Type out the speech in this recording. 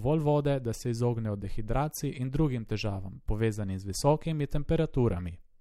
dovolj vode, da se izognejo dehidraciji in drugim težavam, povezanim z visokimi temperaturami.